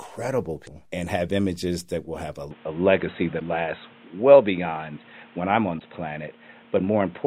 incredible people and have images that will have a, a legacy that last well beyond when I'm on planet but more